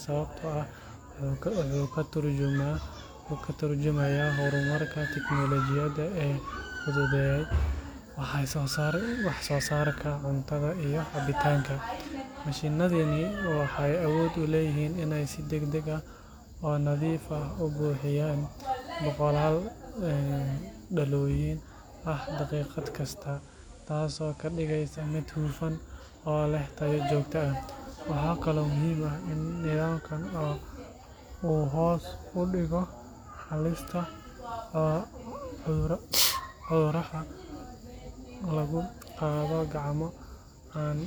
sababtoo ah wuxuu ka tarjumayaa horumarka tiknoolajiyada ee fududeeyay wax soo saarka cuntada iyo cabitaanka. Mashiinnadani waxay awood u leeyihiin inay si degdeg ah oo nadiif ah u buuxiyaan boqolaal dhalooyin ah daqiiqad kasta, taasoo ka dhigaysa mid hufan oo leh tayo joogto ah. Waxaa kaloo muhiim ah in nidaamkan uu hoos u dhigo halista cudurrada laga qaado gacmo aan